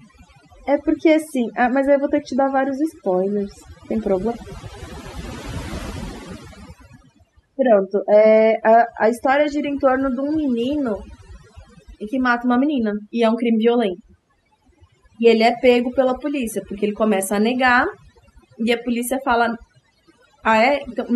é porque assim, ah, mas aí eu vou ter que te dar vários spoilers, tem problema? Pronto, é, a, a história gira em torno de um menino que mata uma menina. E é um crime violento. E ele é pego pela polícia, porque ele começa a negar, e a polícia fala: Ah, é? Então,